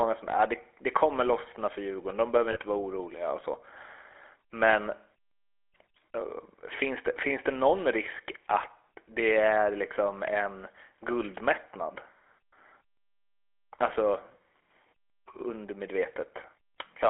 många som är, äh, det, det kommer lossna för Djurgården, de behöver inte vara oroliga och så. Men eh, finns det, finns det någon risk att det är liksom en guldmättnad Alltså undermedvetet.